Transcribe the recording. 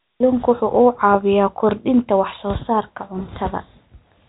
Kalluunku waxa uu caawiyaa kordhinta wax soo saarka cuntada.